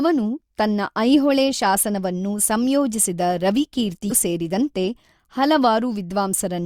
ಅವನು ತನ್ನ ಐಹೊಳೆ ಶಾಸನವನ್ನು ಸಂಯೋಜಿಸಿದ ರವಿಕೀರ್ತಿಯೂ ಸೇರಿದಂತೆ ಹಲವಾರು ವಿದ್ವಾಂಸರನ್ನು